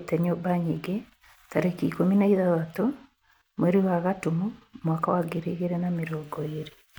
nyumba nyingi tariki ikumi na ithathatu mweri wa Gatumu mwaka wa ngiri igiri na mirongo iri